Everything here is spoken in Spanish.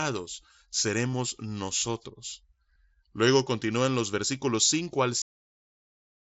seremos nosotros. Luego continúan los versículos 5 al